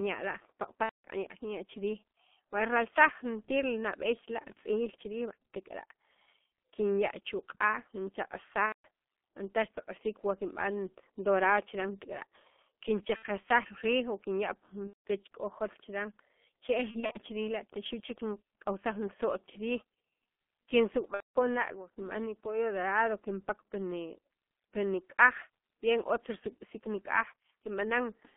ya' la' kipaq'pat maq'anya' kinya' hiriij wa karalsaj nab'eey la tz'iil chi riij tek'ara' kinya' chu 'qa' kinchqq'ajsaj b'antaj risuk'b'isiik wa kinb'an dorado chiran tek'ara' kinchaqajsaj riij o kinya' pi jun chikyach k'o jol chiran te xu' chek kink'awsaj jun so't chi riij kinsuk'b'a poon la' wa kinb'an ni pollo dorado kinpak pi nik'aj bien otz risuk'b'isiik nik'aj kinb'anan.